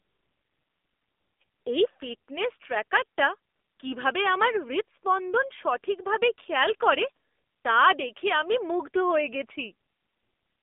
এই ফিটনেস ট্র্যাকারটা কীভাবে আমার হৃদস্পন্দন সঠিকভাবে খেয়াল করে তা দেখে আমি মুগ্ধ হয়ে গেছি।